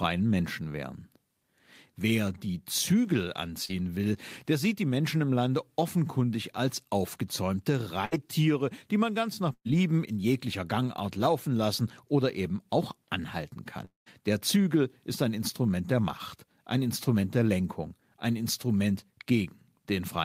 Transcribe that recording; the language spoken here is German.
freien Menschen wären. Wer die Zügel anziehen will, der sieht die Menschen im Lande offenkundig als aufgezäumte Reittiere, die man ganz nach Belieben in jeglicher Gangart laufen lassen oder eben auch anhalten kann. Der Zügel ist ein Instrument der Macht, ein Instrument der Lenkung, ein Instrument gegen den